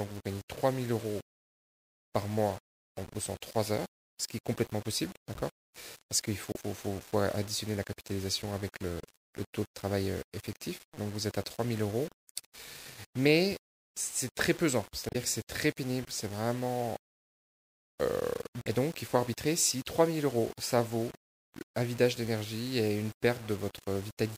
donc vous gagnez 3000 euros par mois en bossant 3 heures, ce qui est complètement possible, d'accord Parce qu'il faut, additionner la capitalisation avec le, taux de travail euh, effectif. Donc vous êtes à 3000 euros. Mais c'est très pesant, c'est-à-dire que c'est très pénible, c'est vraiment euh, Et donc, il faut arbitrer si 3000 euros, ça vaut un vidage d'énergie et une perte de votre vitalité